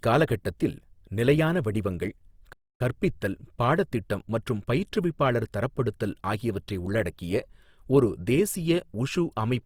இக்காலகட்டத்தில், நிலையான வடிவங்கள், கற்பித்தல் பாடத்திட்டம் மற்றும் பயிற்றுவிப்பாளர் தரப்படுத்தல் ஆகியவற்றை உள்ளடக்கிய ஒரு தேசிய வுஷு அமைப்பு